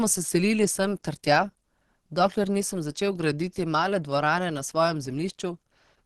se selili sem ter tja, dokler nisem začel graditi male dvorane na svojem zemljišču,